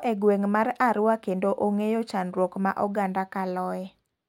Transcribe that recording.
e gweng' mar Arua kendo ong'eyo chandruok ma oganda kaloe.